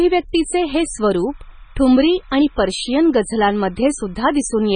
अभिव्यक्तीचे हे स्वरूप ठुमरी आणि पर्शियन गझलांमध्येसुद्धा दिसून